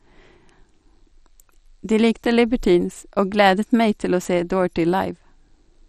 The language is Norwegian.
De likte Libertines, og gledet meg til å se Doherty live.